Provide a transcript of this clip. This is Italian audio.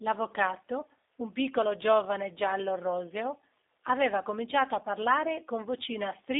L'avvocato, un piccolo giovane giallo-roseo, aveva cominciato a parlare con vocina